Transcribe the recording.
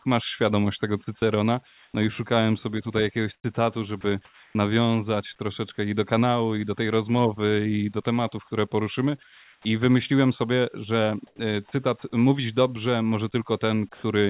masz świadomość tego Cycerona. No i szukałem sobie tutaj jakiegoś cytatu, żeby nawiązać troszeczkę i do kanału, i do tej rozmowy, i do tematów, które poruszymy. I wymyśliłem sobie, że e, cytat mówić dobrze może tylko ten, który